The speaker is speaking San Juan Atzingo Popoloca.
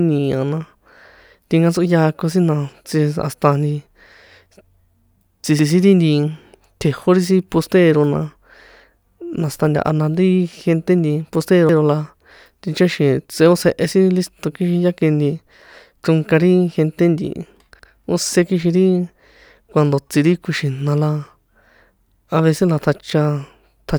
ni̱a na, tinkatsꞌoyákon sin, na tsi hasta nti, tsi sin ri nti, tjejó ri sin postero na, na hasta ntaha na ri gente nti postero la ticháxi̱n tsꞌeótsjehe sin lísṭo̱ kixin ya ke nti, chronka ri gente nti, óse kixin ri, cuando tsi ri koxi̱jna̱ la, avece na tjacha,